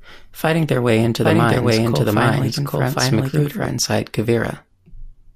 Fighting their way into the mines, Cole finally confronts Magruder inside Quivira.